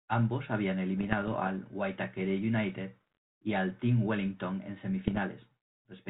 Ambos habían eliminado al Waitakere United y al Team Wellington en semifinales,